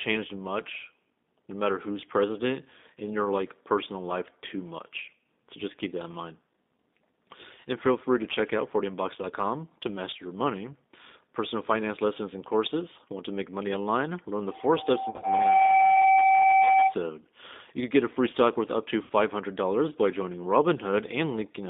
change much no matter who's president in your like personal life too much. So just keep that in mind. And feel free to check out 40inbox.com to master your money. Personal finance lessons and courses. Want to make money online? Learn the four steps to make money online in the description of this episode. You could get a free stock worth up to $500 by joining Robinhood and linking a